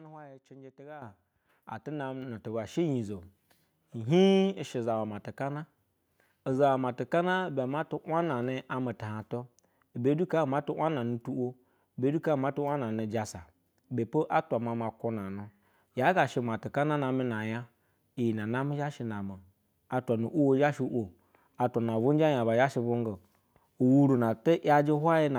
hwuyɛ cɛnjɛ tu ba atu namɛ nu tu ba shɛ unyizo. Ihii i shɛ zawa matekana. Uzawa matekana ibe ma tu wanane tu wo. I be du kaa ma ty wananɛ tu’wo. Ibe du kaa ma tu wanane ujasa. Ibe po atwa mama kwunanu. Yaa ga she matekana name nanya, iyi ne name zha shɛ mama o. Atwa na uwo zaha shɛ wo’o atwa na vwuje anta aba zha shɛ vwujga o. Uwuru na are yoje hwayɛ na